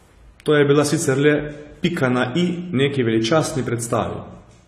To je bila sicer le pika na i neki veličastni predstavi.